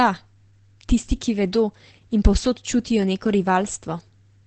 Da, tisti, ki vedo in povsod čutijo neko rivalstvo.